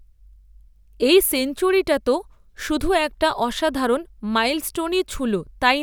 এই সেঞ্চুরিটা তো শুধু একটা অসাধারণ মাইলস্টোনই ছুঁল, তাই